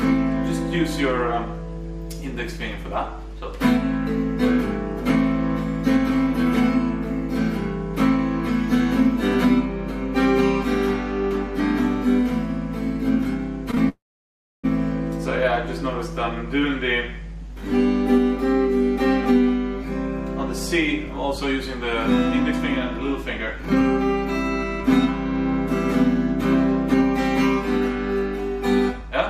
Just use your um, the finger for that. So. So yeah, I just noticed I'm um, doing the on the C. I'm also using the index finger and the little finger.